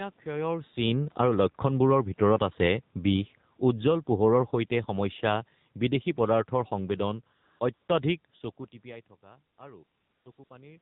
ক্ষয়ৰ চিন আৰু লক্ষণবোৰৰ ভিতৰত আছে বিষ, উজ্জ্বল পোহৰৰ সৈতে সমস্যা, বিদেশী-পদাৰ্থৰ সংবেদন, অত্যাধিক চকু টিপিয়াই থকা, আৰু চকুপানীৰ